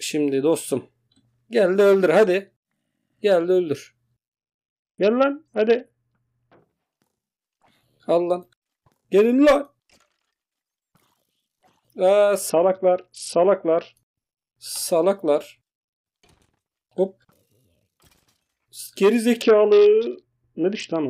Şimdi dostum. Gel de öldür hadi. Gel de öldür. Gel lan hadi. Al lan. Gelin lan. Aa, salaklar. Salaklar. Salaklar. Hop. Geri zekalı. Ne düştü lan